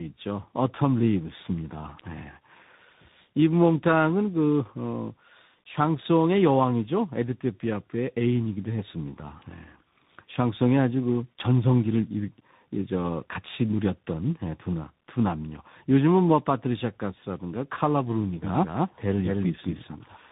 있죠. Autumn Leaves입니다. 네. 이브몽땅은 그 어, 샹송의 여왕이죠. 에드트 비아프의 애인이기도 했습니다. 네. 샹송의 아주 그 전성기를 이 저 같이 누렸던 네, 두나 두 남녀. 요즘은 뭐 파트리샤 가스라든가 칼라 브루니가 대를 잇고 있습니다.